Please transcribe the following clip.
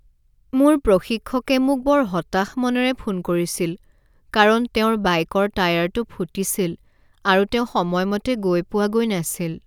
মোৰ প্ৰশিক্ষকে মোক বৰ হতাশ মনেৰে ফোন কৰিছিল কাৰণ তেওঁৰ বাইকৰ টায়াৰটো ফুটিছিল আৰু তেওঁ সময়মতে গৈ পোৱাগৈ নাছিল।